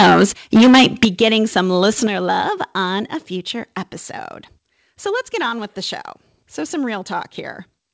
knows, you might be getting some listener love on a future episode. So let's get on with the show. So, some real talk here.